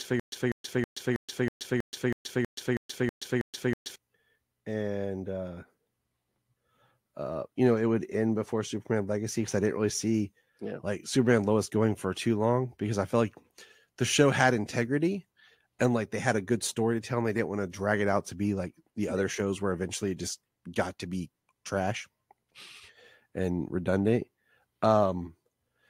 and uh uh, you know, it would end before Superman Legacy because I didn't really see yeah. like Superman Lois going for too long because I felt like the show had integrity and like they had a good story to tell and they didn't want to drag it out to be like the other shows where eventually it just got to be trash and redundant. Um,